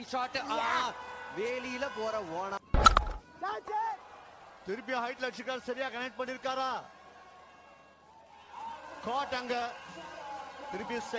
shot வேலியில போற ஓனா திருப்பி ஹைட் அடிச்சிருக்காரு சரியா கனெக்ட் பண்ணிருக்காரா காட் அங்க திருப்பி